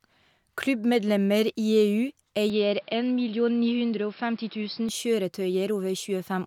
Klubbmedlemmer i EU eier 1 950 000 kjøretøyer over 25